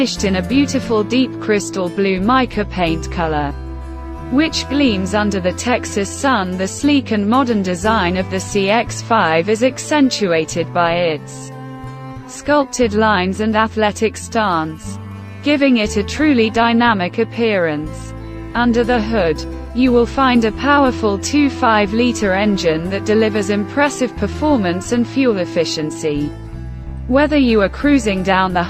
finished in a beautiful deep crystal blue mica paint color, which gleams under the Texas sun. The sleek and modern design of the CX-5 is accentuated by its sculpted lines and athletic stance, giving it a truly dynamic appearance. Under the hood, you will find a powerful 2.5-litre engine that delivers impressive performance and fuel efficiency. Whether you are cruising down the